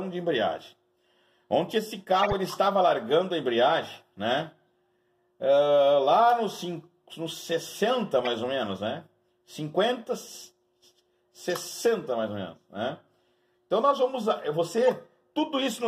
de embreagem. Ontem esse carro ele estava largando a embreagem, né? Uh, lá no 5 nos 60 mais ou menos, né? 50, 60 mais ou menos, né? Então nós vamos, você, tudo isso no